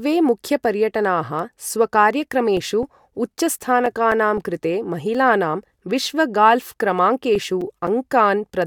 मुख्यपर्यटनाः स्वकार्यक्रमेषु उच्चस्थानकानां कृते महिलानां विश्व गाल्ऴ् क्रमाङ्केषु अङ्कान्